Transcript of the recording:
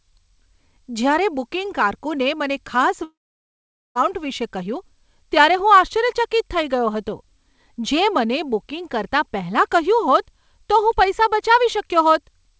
જ્યારે બુકિંગ કારકુને મને ખાસ ડિસ્કાઉન્ટ વિશે કહ્યું ત્યારે હું આશ્ચર્યચકિત થઈ ગયો હતો, જે મને બુકિંગ કરતા પહેલાં કહ્યું હોત તો હું પૈસા બચાવી શક્યો હોત.